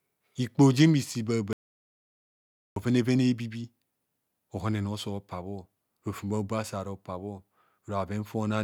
ikpoji mmi sibabai bhovenvene ebibiri ohonene osopabho rofem a'obe asa ropabho ora bhoven fona